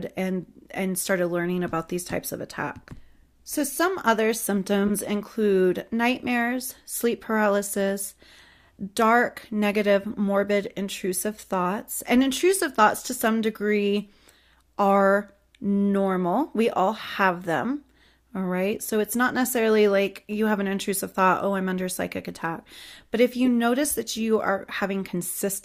and and started learning about these types of attack. So some other symptoms include nightmares, sleep paralysis, dark, negative, morbid, intrusive thoughts. And intrusive thoughts to some degree are normal. We all have them. All right. So it's not necessarily like you have an intrusive thought, oh, I'm under psychic attack. But if you notice that you are having consistent